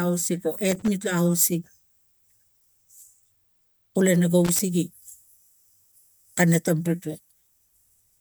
ausik o etmit la ausik kule